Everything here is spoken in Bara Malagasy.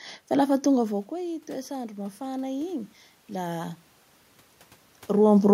fa LAFA tonga avao koa i toetrandro fana igny la roa ambin'ny